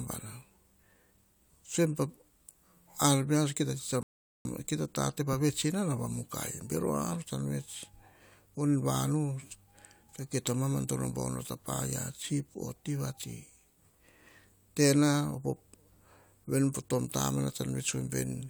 nabana. Mukai ta tate upas vets inana mukai, em vanu mukai ta tito mamadono bauna mana tate pavets inana va mukai. Mukai ta madono nor ta paia chief tena veni veni vanu tena veni po tomtamana tsan vets